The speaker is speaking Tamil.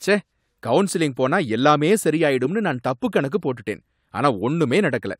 ச்சே! கவுன்சிலிங் போனா எல்லாமே சரியாயிடும்னு நான் தப்புக் கணக்கு போட்டுட்டேன், ஆனா ஒன்னுமே நடக்கல